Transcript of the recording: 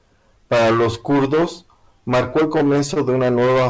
Para los kurdos, marcó el comienzo de una nueva